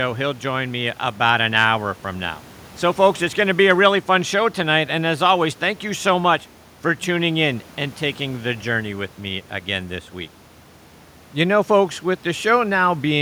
He'll join me about an hour from now. So, folks, it's going to be a really fun show tonight. And as always, thank you so much for tuning in and taking the journey with me again this week. You know, folks, with the show now being